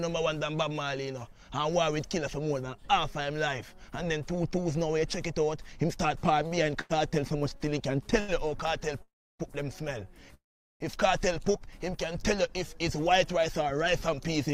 number one than Bob Marley, you know. And war with killer for more than half of him life. And then two twos now, you check it out, him start me behind Kartel so much till he can tell you how Kartel poop them smell. If Kartel poop, him can tell you if it's white rice or rice and peas him